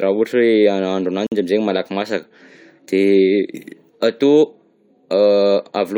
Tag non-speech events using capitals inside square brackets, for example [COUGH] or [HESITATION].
raha ohatra hoe ahandro ananjy amizay malaky masaka, de atao a [HESITATION] avy